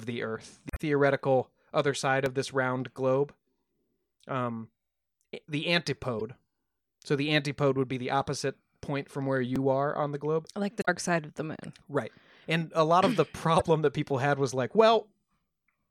of the earth theoretical other side of this round globe. Um the antipode. So the antipode would be the opposite point from where you are on the globe. Like the dark side of the moon. Right. And a lot of the problem that people had was like, well,